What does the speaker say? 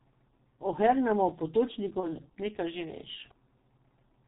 O Hermanu Potočniku nekaj že veš.